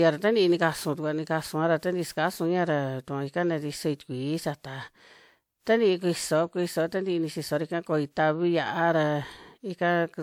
ra ta ntii nikasu tukua, nikasua ra tantii sukasuia ra tuu ika ntatisoi tikui sata, ta ntii kuisoa, kusioa ta ntii ni sisoa ra ika koi tavi yia'a ra ika, ku